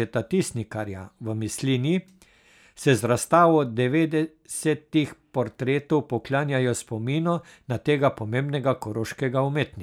Tisnikarja v Mislinji se z razstavo devetdesetih portretov poklanjajo spominu na tega pomembnega koroškega umetnika.